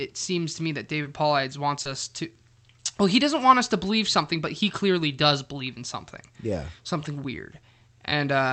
it seems to me that David Paulides wants us to well, he doesn't want us to believe something, but he clearly does believe in something. Yeah. Something weird. And uh,